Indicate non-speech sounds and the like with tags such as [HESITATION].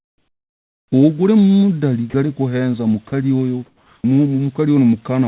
[HESITATION] uvugul [HESITATION] mdaa ligalii yakuw [HESITATION] mkanah